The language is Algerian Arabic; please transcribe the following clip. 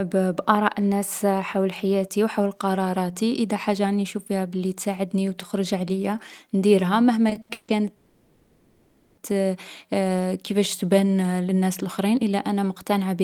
بـ بآراء الناس حول حياتي و حول قراراتي. إذا حاجة راني نشوف فيها بلي تساعدني و تخرج عليا، نديرها مهما كانت كيفاش تبان للناس لخرين. إلا أنا مقتنعة